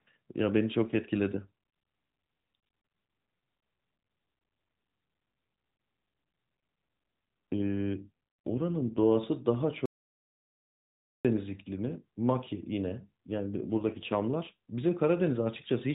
Ya beni çok etkiledi. Ee, oranın doğası daha çok Akdeniz iklimi, maki yine. Yani bu- buradaki çamlar. Bizim Karadeniz'e açıkçası